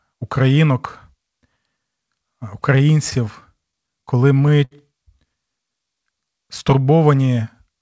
українок, українців, коли ми стурбовані